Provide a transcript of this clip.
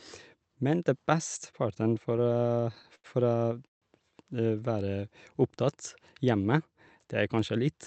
Men det best parten for å for å være opptatt, hjemme, det er kanskje litt